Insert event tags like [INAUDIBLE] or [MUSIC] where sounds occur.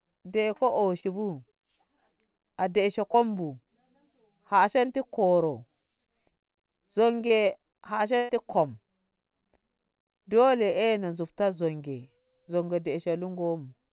de ko oshi bu [NOISE] adeshe kom bu kashenti koro zonge hashenti kom dole ena nzukta zonge zonge de she lungo bu